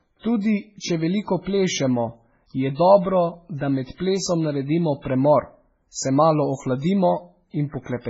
Tudi če veliko plešemo, je dobro, da med plesom naredimo premor, se malo ohladimo in